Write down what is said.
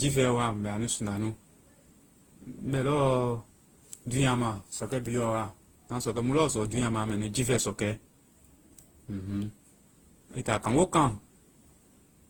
jiifɛ ɔɔ wa mɛ a nu suŋda nu. Ŋ bɛ lɔɔ dúunya ma, sɔkɛ bi yɔ wa. Na sɔkɛ mu lɔɔ sɔ dúunya ma, a mɛ nu, jiifɛ sɔkɛ. Um hm i táa kaŋngokaŋ,